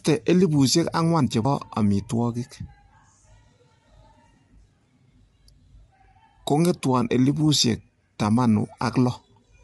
elipushek ang'wan chebo amitwogik, kong'etwon elipushek tamanu ak lo,